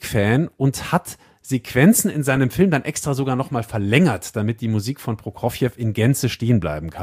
Musikfan und hat Sequenzen in seinem Film dann extra sogar nochmal verlängert, damit die Musik von Prokofjew in Gänze stehen bleiben